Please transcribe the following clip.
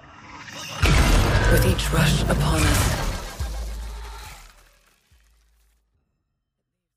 With each rush upon us,